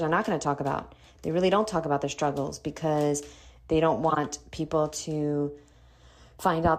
are not going to talk about. They really don't talk about their struggles because they don't want people to find out